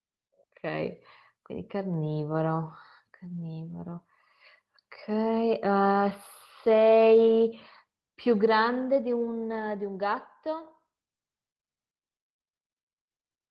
Ok, quindi carnivoro, carnivoro. Ok, eh, sei più grande di un, di un gatto?